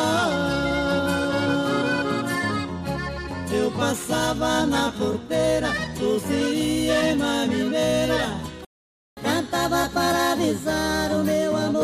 Cantava na porteira do Siriema é Mineira Cantava para avisar o meu